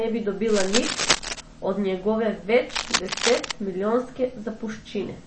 ne bi dobila nič, od njegove več deset milijonske zapuščine.